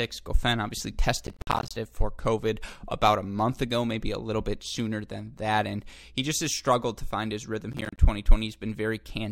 Goffin obviously tested positive for COVID about a month ago, maybe a little bit sooner than that. And he just has struggled to find his rhythm here in 2020. He's been very candid